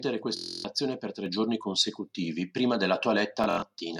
questa operazione per tre giorni consecutivi, prima della toilette alla mattina.